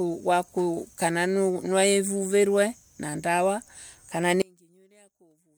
waku kana nwa kuvuvirie na dawa kana igungu ya kuvuvira